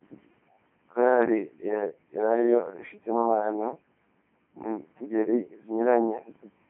Korali Elayo ifitemo abantu bo mu ngeri zinyuranye,.